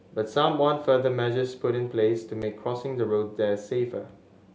but some want further measures put in place to make crossing the road there safer